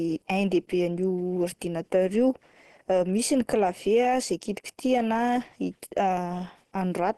ain-dehibe an'io ordinateur io, misy ny clavier ah izay kitikitihina it- androatana